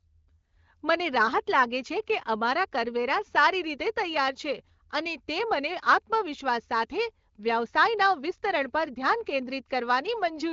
મને રાહત લાગે છે કે અમારા કરવેરા સારી રીતે તૈયાર છે અને તે મને આત્મવિશ્વાસ સાથે વ્યવસાયના વિસ્તરણ પર ધ્યાન કેન્દ્રિત કરવાની મંજૂરી